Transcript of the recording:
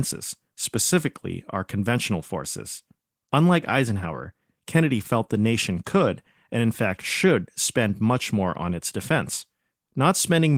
defenses, specifically our conventional forces. Unlike Eisenhower, Kennedy felt the nation could, and in fact should, spend much more on its defense. Not spending